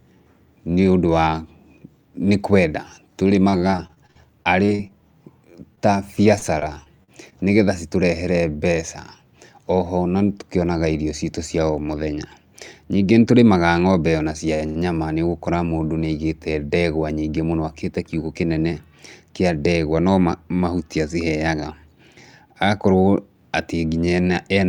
nĩũndũ wa, nĩ kwenda, tũrĩmaga arĩ ta biacara nĩgetha citũrehere mbeca. Oho pna nĩtũkĩonaga irio citũ cia o mũthenya. Ningĩ nĩtũrĩmaga ng'ombe ona cia nyama, nĩũgũkora mũndũ nĩaigĩte ndegwa nyingĩ mũno akĩte kiugũ kĩnene kĩa ndegwa no mahuti aciheaga, agakorwo atĩ nginya